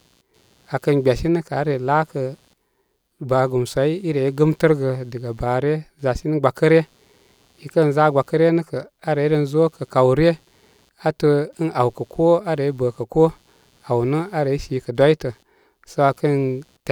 aa kən gbyasi nə kə, aa re laakə, baa gɨm suwai, ire é gɨtərə gə, diga baa rgə zasini gbakə ryə ikənza gbakəryə nəkə, aa reyrenzo kaw ryə atəə ən aw kə koo aa rey bə kə koo, aw nə aa rey sikə dwitə sə aa